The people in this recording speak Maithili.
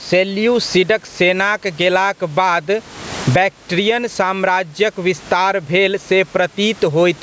सेल्यूसिडक सेनाक गेलाक बाद, बैक्ट्रियन साम्राज्यक विस्तार भेल से प्रतीत होइत